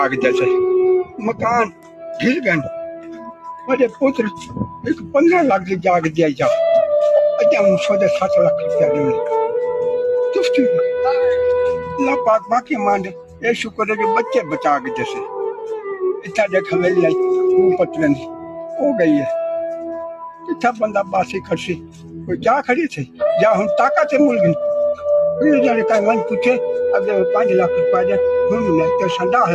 चाक जैसे मकान घिर गए अरे पुत्र एक पंद्रह लाख से जाग दिया जा अजय हम सोचे सात लाख रुपया दे पाक बाकी मांड ये शुक्र है कि बच्चे बचा के जैसे इतना देख हवेली आई वो पत्र हो गई है कितना बंदा बासी करसी कोई जा खड़ी थे जा हम ताकत है मुल्क फिर जाने का मन पूछे अगर पाँच लाख रुपया दे हम नहीं तो संडाह